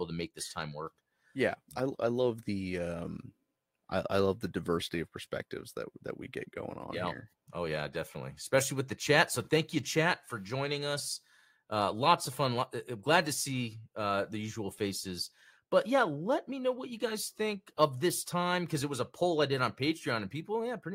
to make this time work yeah i, I love the um I, I love the diversity of perspectives that that we get going on here oh yeah definitely especially with the chat so thank you chat for joining us uh lots of fun lo- glad to see uh the usual faces but yeah, let me know what you guys think of this time because it was a poll I did on Patreon and people, yeah, pretty